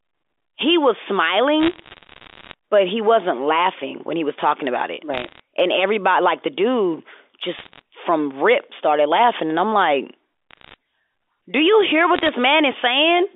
he was smiling, but he wasn't laughing when he was talking about it. Right. And everybody, like the dude, just from rip started laughing. And I'm like, do you hear what this man is saying?